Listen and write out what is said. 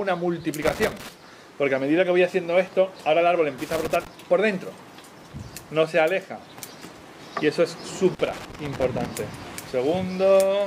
una multiplicación. Porque a medida que voy haciendo esto, ahora el árbol empieza a brotar por dentro. No se aleja. Y eso es supra importante. Segundo.